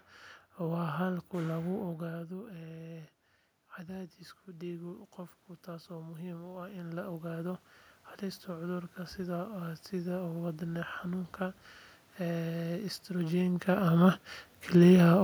waa halka lagu ogaado cadaadiska dhiigga qofka taasoo muhiim u ah in la ogaado halista cudurrada sida wadne xanuunka, istaroogga ama kilyaha